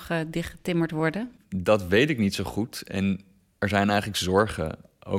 uh, dichtgetimmerd worden? Dat weet ik niet zo goed. En er zijn eigenlijk zorgen ook